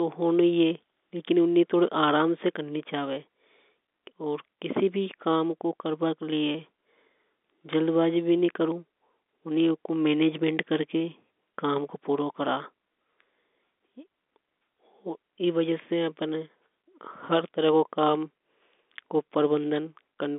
तो होनो ही ये लेकिन ऊनी ये थोड़ी आराम से करनी चावे। और किसी भी काम को करबा के लिए जल्दबाजी नि करू। ऊनी ऊको मैनेजमेंट करके काम पुरों करा ई वजह से हमें हर तरह को काम प्रबंधन